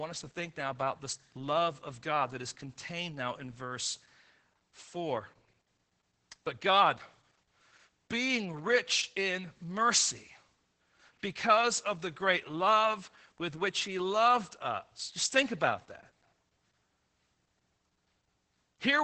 want us to think now about this love of God that is contained now in verse 4. But God, being rich in mercy, because of the great love with which he loved us. Just think about that. Here